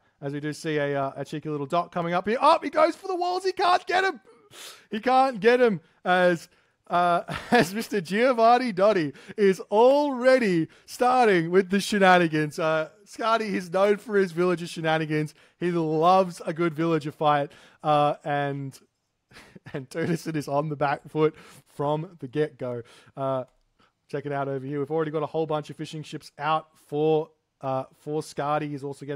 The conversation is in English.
As we do see a, uh, a cheeky little dot coming up here. Up oh, he goes for the walls. He can't get him. He can't get him as uh, as Mr. Giovanni Dotti is already starting with the shenanigans. Uh, Skady is known for his villager shenanigans. He loves a good villager fight, uh, and and Tunison is on the back foot from the get go. Uh, check it out over here. We've already got a whole bunch of fishing ships out for. Uh, for Skady, he's also